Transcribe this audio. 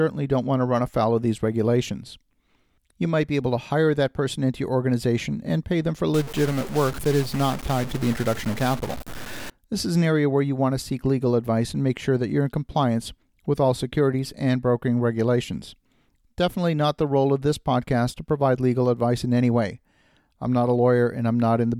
certainly don't want to run afoul of these regulations. You might be able to hire that person into your organization and pay them for legitimate work that is not tied to the introduction of capital. This is an area where you want to seek legal advice and make sure that you're in compliance with all securities and brokering regulations. Definitely not the role of this podcast to provide legal advice in any way. I'm not a lawyer and I'm not in the